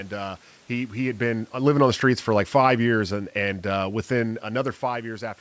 uh, he he had been living on the streets for like five years, and and uh, within another five years after